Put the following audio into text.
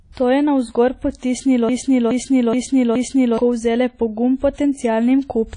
To je navzgor potisnilo lahko vzele pogum potencialnim